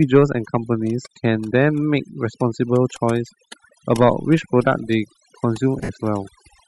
individuals and companies can then make responsible choice about which product they consume as well